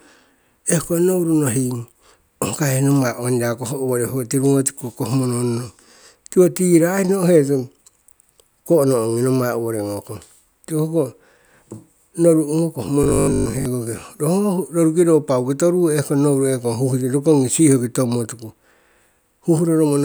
ehkong nouru nohing, ongkai nommai ongya koh owori, ho tirungo tikokoh monong nong, tiwo tiihro aii no'hetong ko'no ongi nommai owori ngokong, tiko hoko noru ongokoh mononnong hekoki. Roho roruki roki ro pauki toruyu ehkong nouru ehkong huhtitong, rokongi sihoki tommo tuku, huhroromo